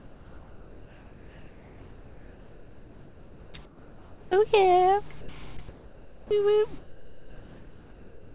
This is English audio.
Oh yeah. Woo woo.